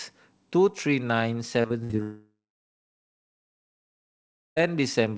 two three nine seven zero ten December